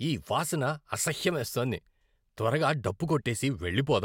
ఈ వాసన అసహ్యమేస్తోంది. త్వరగా డబ్బు కట్టేసి వెళ్లిపోదాం.